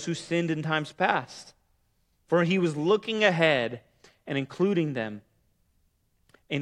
who sinned in times past. For he was looking ahead and including them in